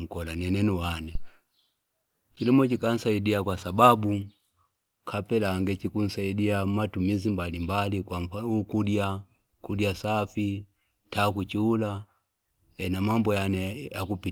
mkola nene nu wane. Chilimo chikansaidia kwa sababu chikapela angechinku saidia amatumizi mbalimabali kwa mfano ukulya nkulya safi ntachula ee na mambo yane yakupita